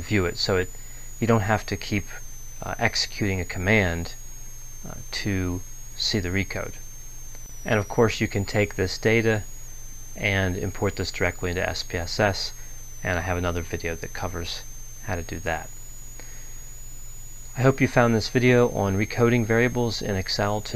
view it so it you don't have to keep uh, executing a command uh, to see the recode and of course you can take this data and import this directly into SPSS and I have another video that covers how to do that. I hope you found this video on recoding variables in Excel to